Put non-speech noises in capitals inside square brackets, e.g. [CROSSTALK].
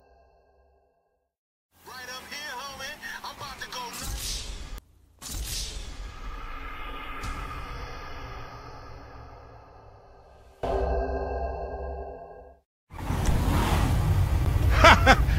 I'm about to go nuts. [LAUGHS]